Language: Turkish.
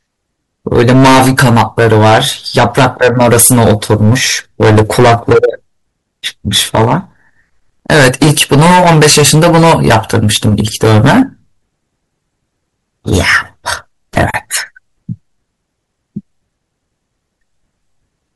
Böyle mavi kanatları var. Yaprakların arasına oturmuş. Böyle kulakları varmış falan. Evet ilk bunu 15 yaşında bunu yaptırmıştım ilk dövme. Yeah. Evet.